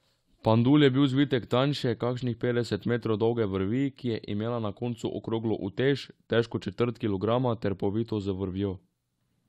Pandul je bil zvitek tanjše, kakšnih petdeset metrov dolge vrvi, ki je imela na koncu okroglo utež, težko četrt kilograma ter povito z vrvjo.